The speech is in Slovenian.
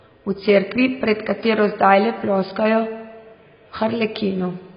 V cerkvi, pred katero zdajle ploskajo harlekinu.